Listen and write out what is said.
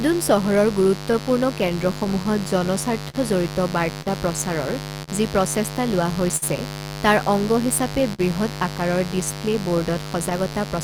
চহৰৰ গুৰুত্বপূৰ্ণ কেন্দ্ৰসমূহত জনস্বা্ৰ্থজড়িত বাৰ্তা প্ৰচাৰৰ যি প্ৰচেষ্টা লোৱা হৈছে, তাৰ অংগ হিচাপে বৃহৎ আকাৰৰ ডিছপ্লে বোৰ্ডত সজাগতা